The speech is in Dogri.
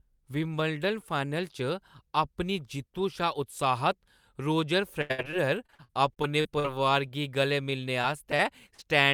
विंबलडन फाइनल च अपनी जित्तु शा उत्साहत रोजर फेडरर अपने परोआर गी गलेै मिलने आस्तै स्टैंड